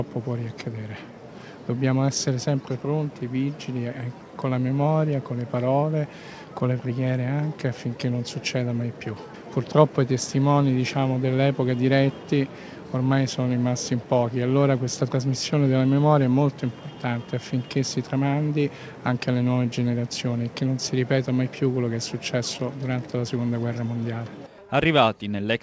può riaccadere dobbiamo essere sempre pronti, vigili, eh, con la memoria, con le parole, con le preghiere anche affinché non succeda mai più. Purtroppo i testimoni diciamo, dell'epoca diretti ormai sono rimasti in pochi, allora questa trasmissione della memoria è molto importante affinché si tramandi anche alle nuove generazioni e che non si ripeta mai più quello che è successo durante la Seconda Guerra Mondiale. Arrivati nell'ex